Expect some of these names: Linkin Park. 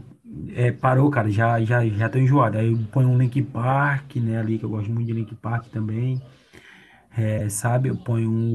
é, parou, cara, já, já, já tô enjoado. Aí eu ponho um Linkin Park, né, ali, que eu gosto muito de Linkin Park também, é, sabe? Eu ponho